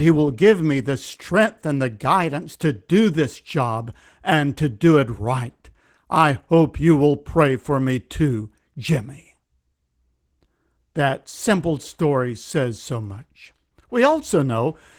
He will give me the strength and the guidance to do this job and to do it right. I hope you will pray for me too, Jimmy that simple story says so much. We also know